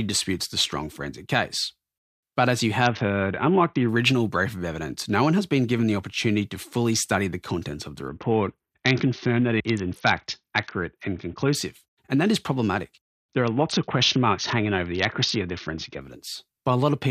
disputes the strong forensic case. But as you have heard, unlike the original brief of evidence, no one has been given the opportunity to fully study the contents of the report and confirm that it is, in fact, accurate and conclusive. And that is problematic. There are lots of question marks hanging over the accuracy of the forensic evidence by a lot of